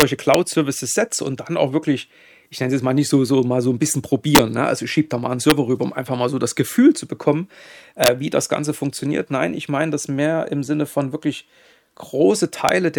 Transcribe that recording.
solche Cloud-Services setze und dann auch wirklich, ich nenne es jetzt mal nicht so, so mal so ein bisschen probieren, ne? also ich schiebe da mal einen Server rüber, um einfach mal so das Gefühl zu bekommen, äh, wie das Ganze funktioniert. Nein, ich meine das mehr im Sinne von wirklich große Teile